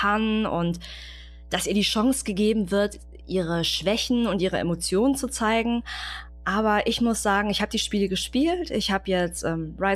kann und dass ihr die Chance gegeben wird, ihre Schwächen und ihre Emotionen zu zeigen. Aber ich muss sagen, ich habe die Spiele gespielt. Ich habe jetzt ähm, Rise